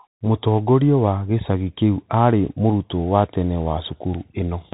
Mũtongoria wa gĩcagi kĩu arĩ mũrutwo wa tene wa cukuru ĩno